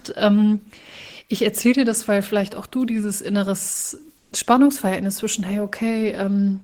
Ähm, ich erzähle dir das, weil vielleicht auch du dieses inneres Spannungsverhältnis zwischen, hey, okay, ähm,